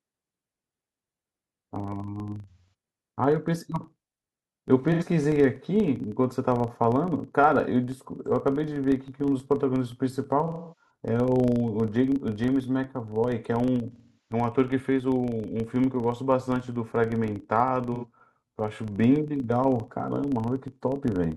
Ah, ah, eu, pes- eu pesquisei aqui enquanto você estava falando. Cara, eu, desco- eu acabei de ver aqui que um dos protagonistas principal é o, o Ja- o James McAvoy, que é um, é um ator que fez o- um filme que eu gosto bastante do Fragmentado. Eu acho bem legal. Caramba, olha que top, velho.